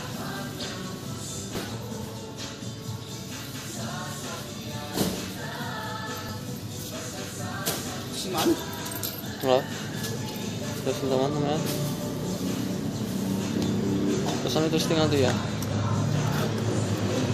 Mann. Ja. Terus teman-teman. Pesan itu setengah tuh ya.